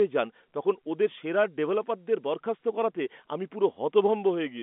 হয়ে যান, তখন ওদের সেরা ডেভেলপারদের বরখাস্ত করাতে আমি পুরো হতভম্ব হয়ে